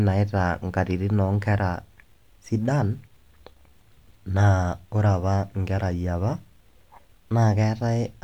naitaa inkatitin o inkera sidan, naa ore opa inkera e opa naa keatai